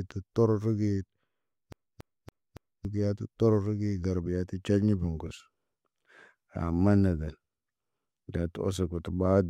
tə torər ge. gə ya tu tororu ge garba yatu coyni boŋgos. Haman na gal, da tu oso kutu ɓa